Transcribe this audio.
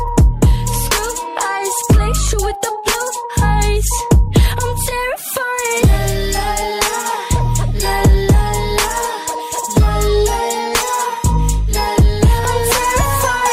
the